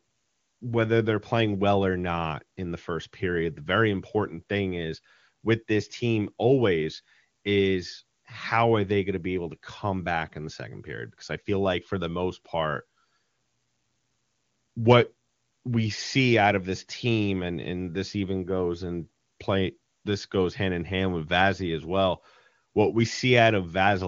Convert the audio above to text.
whether they're playing well or not in the first period. The very important thing is with this team always is how are they going to be able to come back in the second period? Because I feel like for the most part, what we see out of this team, and and this even goes and play this goes hand in hand with Vazzy as well. What we see out of